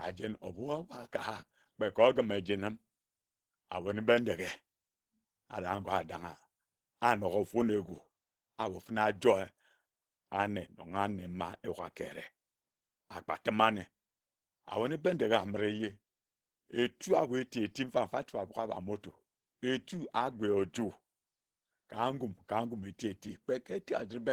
kajen obuoba ka kpe kor ogim ejenim abone Bendeghe areh agor adanga anoka ofu na egu abor fene ajoer anne nagha anne ma atungha kereh akpatima anne. abone Bendeghe abira ejeh etu abor etieti mfamfa atuk abik oba motor etu agbe oju ka ngum ka ngum eti eti, kpe ke etek aji